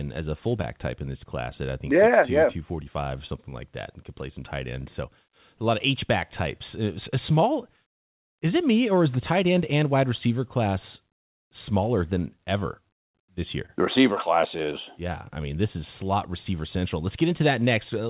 as a fullback type in this class that I think yeah, 6'2", yeah. 245, something like that, and could play some tight end. So a lot of H back types. Uh, a small is it me or is the tight end and wide receiver class smaller than ever this year? The receiver class is. Yeah, I mean, this is slot receiver central. Let's get into that next. Uh,